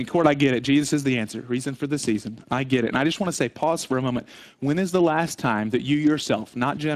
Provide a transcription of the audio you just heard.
Kort, I get it. Jesus is the answer, reason for the season. I get it. And I just want to say, pause for a moment. When is the last time that you yourself, not